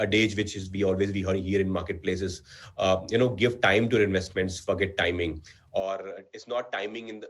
a day which is we always we hear in marketplaces uh, you know give time to investments forget timing or it's not timing in the